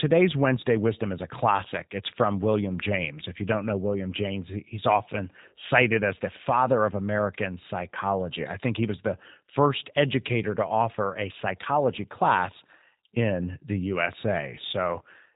today's Wednesday wisdom is a classic. It's from William James. If you don't know William James, he's often cited as the father of American psychology. I think he was the first educator to offer a psychology class in the USA. So